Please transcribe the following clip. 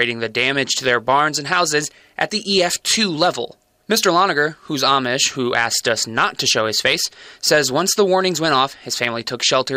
rating the damage to their barns and houses at the EF2 level. Mr. Loniger, who's Amish, who asked us not to show his face, says once the warnings went off, his family took shelter